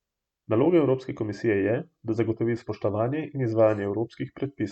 Naloga evropske komisije je, da zagotovi spoštovanje in izvajanje evropskih predpisov.